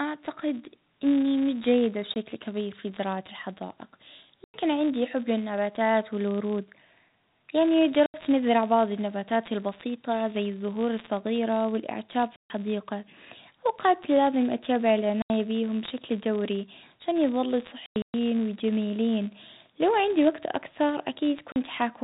عنديش خبرة كبيرة في الزراعة عندي شوية نباتات داخلية